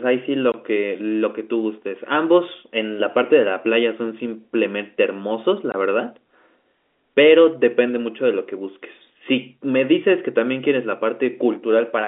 ahí sí lo que, lo que tú gustes. Ambos en la parte de la playa son simplemente hermosos, la verdad, pero depende mucho de lo que busques. Si me dices que también quieres la parte cultural para